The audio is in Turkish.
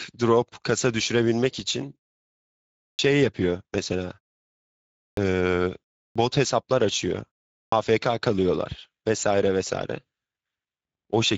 drop kasa düşürebilmek için şey yapıyor mesela ee, bot hesaplar açıyor. AFK kalıyorlar vesaire vesaire. O